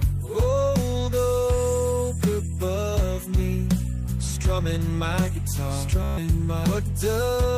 Oh strumming my guitar, strumming my. What does